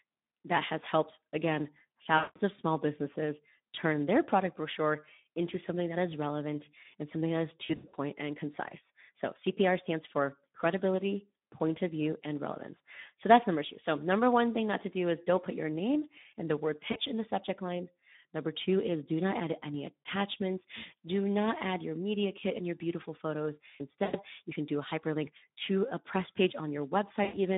that has helped, again, thousands of small businesses turn their product brochure into something that is relevant and something that is to the point and concise. So CPR stands for credibility, point of view, and relevance. So that's number two. So, number one thing not to do is don't put your name and the word pitch in the subject line. Number two is do not add any attachments. Do not add your media kit and your beautiful photos. Instead, you can do a hyperlink to a press page on your website, even,